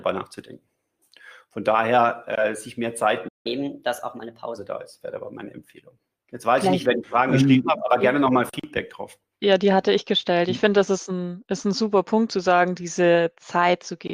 darüber nachzudenken. Von daher äh, sich mehr Zeit nehmen, dass auch mal eine Pause da ist, wäre aber meine Empfehlung. Jetzt weiß Vielleicht. ich nicht, wer die Fragen ähm, geschrieben habe, aber gerne nochmal Feedback drauf. Ja, die hatte ich gestellt. Ich mhm. finde, das ist ein, ist ein super Punkt zu sagen, diese Zeit zu